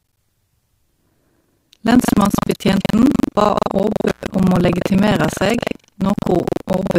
Lensmannsbetjenten bad Åbø om å legitimera seg, noko Åbø